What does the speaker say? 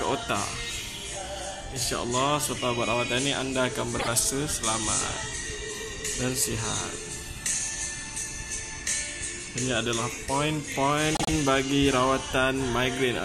Ke otak InsyaAllah Selepas buat rawatan ini Anda akan berasa selamat Dan sihat ini adalah poin-poin bagi rawatan migrain